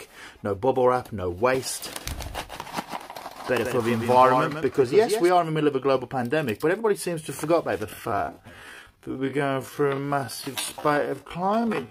no bubble wrap, no waste. Better for the environment, because yes, we are in the middle of a global pandemic, but everybody seems to have forgot about the fact that we're going through a massive spate of climate